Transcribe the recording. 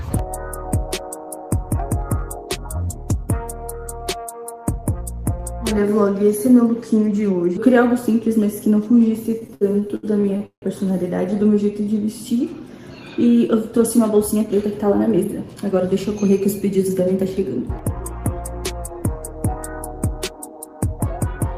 vlog, esse é meu lookinho de hoje. Eu queria algo simples, mas que não fugisse tanto da minha personalidade, do meu jeito de vestir. E eu trouxe uma bolsinha preta que tá lá na mesa. Agora deixa eu correr que os pedidos devem estar tá chegando.